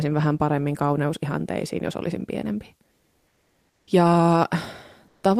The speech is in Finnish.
vähän paremmin kauneusihanteisiin, jos olisin pienempi. Ja